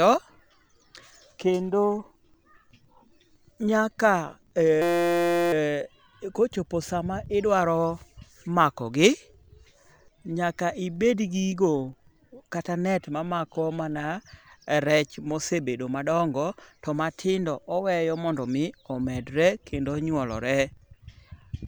kendo nyaka kochopo sama idwaro makogi nyaka ibedgi gigo kata net mamako mana rech mosebedo madongo to matindo oweyo mondo omi omedore kendo onyuolore.